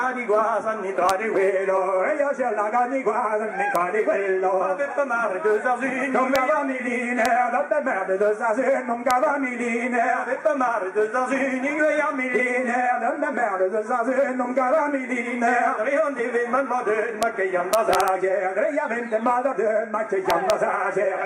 ga gua ni tra de we lo la gua de we pe me va de do za ga de pe ni ga me de za ga va Adrian divin man modern Makiyan bazaje Adrian vinten madadön Makiyan bazaje